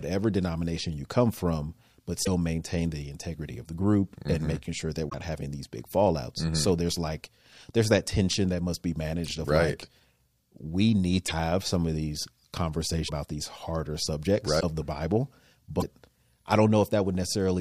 whatever denomination you come from, but still maintain the integrity of the group mm-hmm. and making sure that not having these big fallouts. Mm-hmm. So there's like there's that tension that must be managed of right. like we need have some of these conversations about these harder subjects right. of the Bible, but I don't know if that would necessarily